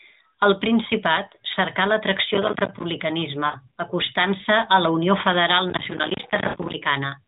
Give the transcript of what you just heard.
Al Principat, cercà l'atracció del republicanisme, acostant-se a la Unió Federal Nacionalista Republicana.